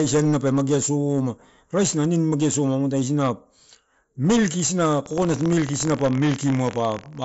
raisi anina pee magesoma, raisi na aniani mageasoma muatae isina milk isina coconut milk pa milkimua pa